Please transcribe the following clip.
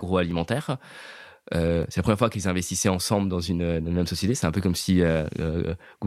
l'agroalimentaire. Euh, c'est la première fois qu'ils investissaient ensemble dans une, dans même société. C'est un peu comme si euh, euh,